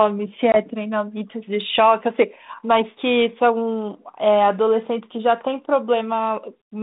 nome, se é treinamentos de choque, assim, mas que são é, adolescentes que já têm problema meio